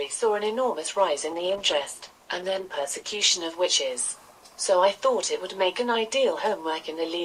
saw an enormous rise in the interest, and then persecution of witches so I thought it would make an ideal homework in the lead